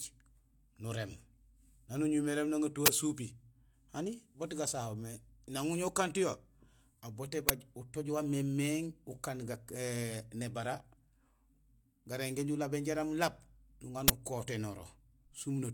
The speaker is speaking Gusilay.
nuréém. Naan ubilmé éréén nang atuhee asupi, hani boot gasaho mais nang uñoow kante yo, aw boot ébaaj utooj wamémééŋ ukaan nébara; garingééj nulabéén jaraam laab nuŋa nukoténoro sum